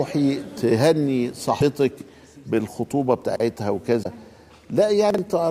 تهني صاحبتك بالخطوبه بتاعتها وكذا لا يعني